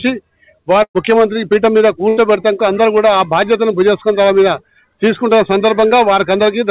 వారు ముఖ్యమంత్రి పీఠం మీద కూర్చోబెడతాం అందరూ కూడా ఆ బాధ్యతను భుజస్కంధాల మీద తీసుకుంటున్న సందర్భంగా వారికి అందరికీ